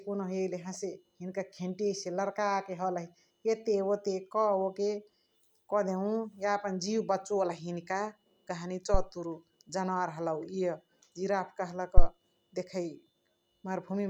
कुनुहु यैले हिनिका घेन्तिया लर्का के हलही एत्व वोते कओ के कहदेउ यापन जिउ बचोलही हिनिका गहनी चतुरु जनवोर हलौ इय गिराफ्फे कहलक देखै मार भुमिमा